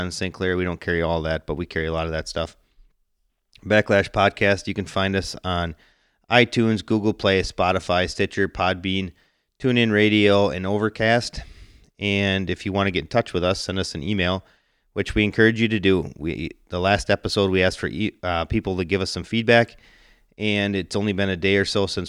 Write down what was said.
on St. Clair. We don't carry all that, but we carry a lot of that stuff. Backlash Podcast. You can find us on iTunes, Google Play, Spotify, Stitcher, Podbean, TuneIn Radio, and Overcast. And if you want to get in touch with us, send us an email, which we encourage you to do. We the last episode we asked for uh, people to give us some feedback, and it's only been a day or so since